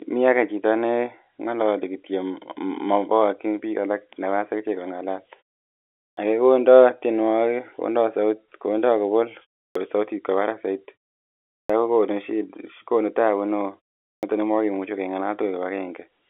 mi ake chito neng'ololi kityo mobokoyin biik alak nafas ak ichek kong'alal. Ake kondoo tienwogik kondoo saut kondoo kobol sautit kwo barak soiti tai konu shida konu tabu neoo noton nemokemuche keng'alal tugul kibagenge